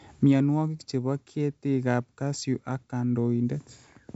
myanwogik che po keetiikap Kasyu ak Kandoindet